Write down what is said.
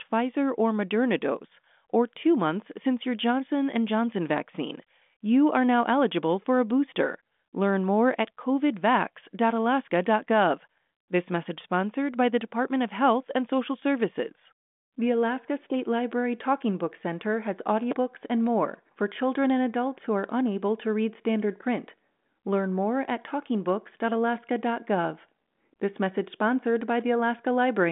Pfizer or Moderna dose, or two months since your Johnson & Johnson vaccine, you are now eligible for a booster. Learn more at covidvax.alaska.gov. This message sponsored by the Department of Health and Social Services. The Alaska State Library Talking Book Center has audiobooks and more for children and adults who are unable to read standard print. Learn more at talkingbooks.alaska.gov. This message sponsored by the Alaska Library